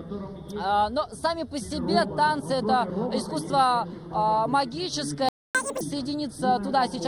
но сами по себе танцы – это искусство магическое, и присоединиться туда сейчас